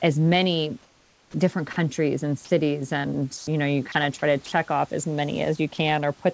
as many different countries and cities and you know you kind of try to check off as many as you can or put